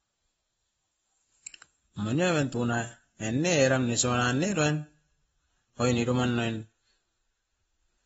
Mani aven tunai, e ne eran ne suna ra ne urain okinit omain noin,